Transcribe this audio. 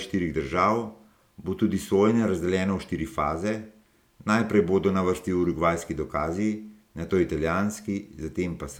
iz štirih držav, bo tudi sojenje razdeljeno v štiri faze, najprej bodo na vrsti urugvajski dokazi, nato italijanski, zatem pa